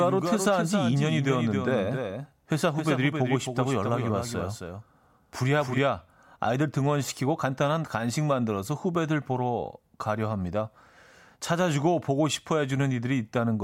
육아로 퇴사한 지 2년이 되었는데 회사 후배들이 보고 싶다고 연락이 왔어요. 부랴부랴 아이들 등원시키고 간단한 간식 만들어서 후배들 보러 가려 합니다. 찾아주고 보고 싶어 해주는 이들이 있다는